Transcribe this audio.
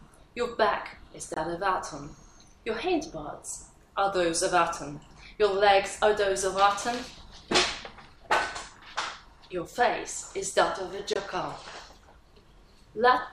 your back is that of Atum. Your parts are those of Atum. Your legs are those of Atum. Your face is that of a jackal. Let